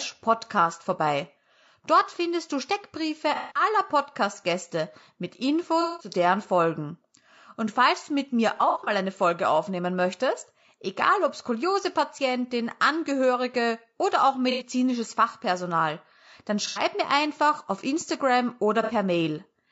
podcast vorbei. Dort findest du Steckbriefe aller Podcast-Gäste mit Infos deren Folgen. Und falls du mit mir auch mal eine Folge aufnehmen möchtest, egal ob Skoliose-Patientin, Angehörige oder auch medizinisches Fachpersonal, dann schreib mir einfach auf Instagram oder per Mail.